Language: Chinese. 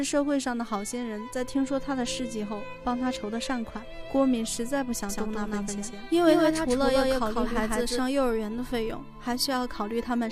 社会上的好心人在听说他的事迹后帮他筹的善款。郭敏实在不想动那份钱，因为他除了要考虑孩子上幼儿园的费用，还需要考虑他们